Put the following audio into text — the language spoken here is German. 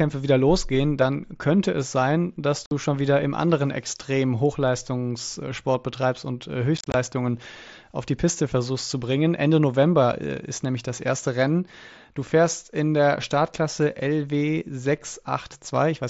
Wettkämpfe wieder losgehen, dann könnte es sein, dass du schon wieder im anderen Extrem Hochleistungssport betreibst und äh, Höchstleistungen auf die Piste versuchst zu bringen. Ende November äh, ist nämlich das erste Rennen. Du fährst in der Startklasse LW 682. Ich weiß